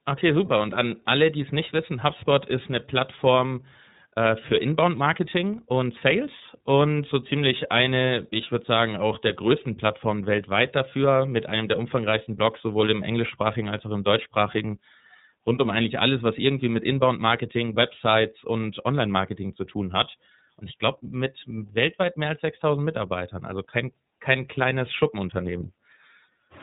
okay, super. Und an alle, die es nicht wissen, HubSpot ist eine Plattform, äh, für Inbound-Marketing und Sales und so ziemlich eine, ich würde sagen, auch der größten Plattform weltweit dafür, mit einem der umfangreichsten Blogs, sowohl im englischsprachigen als auch im deutschsprachigen, rund um eigentlich alles, was irgendwie mit Inbound-Marketing, Websites und Online-Marketing zu tun hat. Und ich glaube, mit weltweit mehr als 6000 Mitarbeitern, also kein, kein kleines Schuppenunternehmen.